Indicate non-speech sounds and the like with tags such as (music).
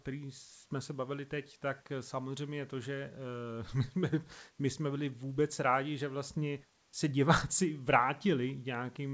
který jsme se bavili teď, tak samozřejmě je to, že eh, (laughs) my jsme, byli vůbec rádi, že vlastně se diváci vrátili nějakým,